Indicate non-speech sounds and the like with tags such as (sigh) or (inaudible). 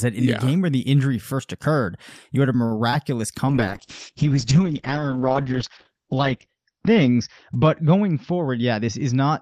that in yeah. the game where the injury first occurred, you had a miraculous comeback. He was (laughs) doing Aaron Rodgers like things. But going forward, yeah, this is not